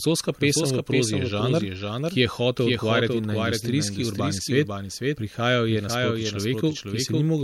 Francoska pesem v prozi je žanr, ki je hotel odgovarjati na industrijski, urbani svet, prihajal je naproti človeku,